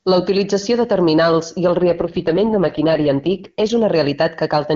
La utilització de terminals i el reaprofitament de maquinari antic és una realitat que cal